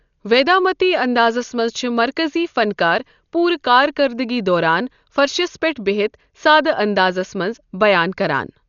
ویدامتی اَنٛدازس منٛز چھُ مرکزی فنکار پورٕ کارکَردٕگی دوران فرشس پٮ۪ٹھ بِہتھ سادٕ اَنٛدازس منٛز بیان کران۔